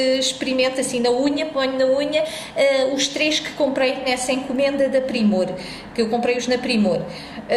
experimento assim na unha, ponho na unha uh, os três que comprei nessa encomenda da Primor, que eu comprei-os na Primor. Uh,